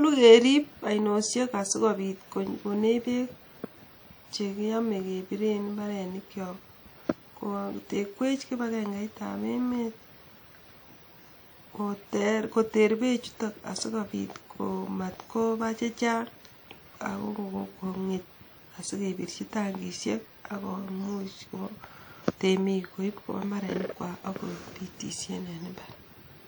kerib ainoshek sikobit kokonech bek cheyamei kebiren imbaret tekwech kipakengeit ab emet koter bechuton asikobit kobwa chechang akebirji tangishek sikoribok